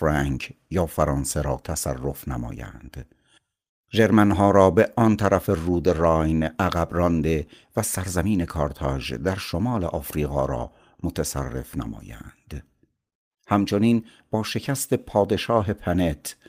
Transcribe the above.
فرانک یا فرانسه را تصرف نمایند ها را به آن طرف رود راین عقب رانده و سرزمین کارتاژ در شمال آفریقا را متصرف نمایند همچنین با شکست پادشاه پنت